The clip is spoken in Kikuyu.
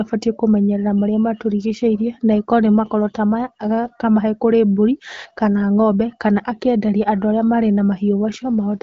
abatiĩ kũmenyerera marĩa matũrigicĩirie nekorwo nĩ mahuti ta maya akamahe kũrĩ mbũri kana ng'ombe kana akenderia andũ arĩa marĩ na mahiũ macio mahotage